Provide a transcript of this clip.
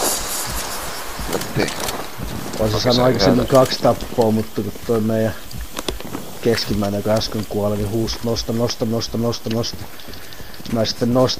Niin. Voisin sanoa aikaisemmin kaksi tappoa, mutta kun toi meidän keskimmäinen, joka äsken kuoli, niin huus nosta, nosta, nosta, nosta, nosta. Mä sitten nostin